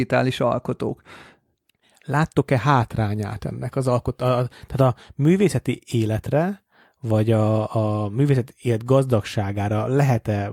digitális alkotók. Láttok-e hátrányát ennek az alkot, a, tehát a művészeti életre, vagy a, a művészeti élet gazdagságára lehet-e